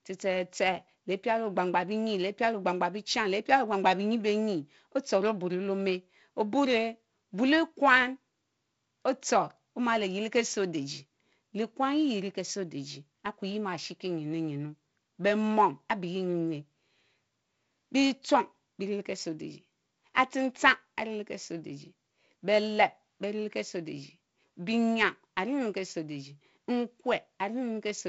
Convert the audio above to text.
tseh tseh tseh lee épialue bie gbangbang bienyi lee ɛpialue bie gbang gbang bie-chand léé epialue bie gbang gbang bienyi benyie otchorr oburo lé omé, O’bure búú léé kwan otchorr omaleyie lé kesé odajie. Likwan lie ɛri kese odajie ákweh yeh mahh shikie lenyinu lenyinu; beh-mumm abe yeh ɛnyu nyuerr i, bitchong beriele kese odajie; achencha ari lé kesé odajie; nkwere arinuu lé kese